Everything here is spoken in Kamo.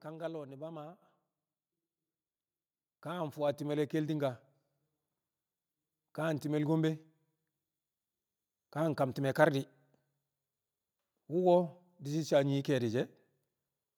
kangka lo̱o̱ nu̱ba Maa a ka fu a ti̱me̱l keltinga ka a timel Gombe ka a kam time kar di̱ wu̱ko̱ di̱ shi̱ saa nyii ke̱e̱di̱ she̱